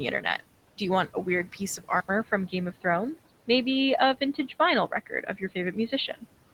the internet. Do you want a weird piece of armor from Game of Thrones? Maybe a vintage vinyl record of your favorite musician? Or a